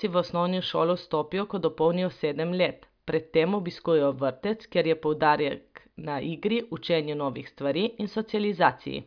v osnovno šolo vstopijo, ko dopolnijo sedem let, pred tem obiskujejo vrtec, kjer je poudarek na igri, učenju novih stvari in socializaciji.